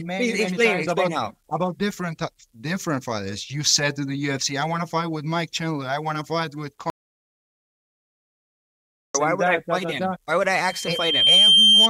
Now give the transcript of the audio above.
many, please, many explain, about, explain about, different different fighters. You said to the UFC, I want to fight with Mike Chandler. I want to fight with Carmen. Why would that, I fight that, him? Why would I ask to fight him? Everyone.